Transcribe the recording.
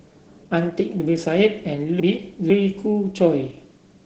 Ang Teck Bee Zubir Said and Lee Khoon Choy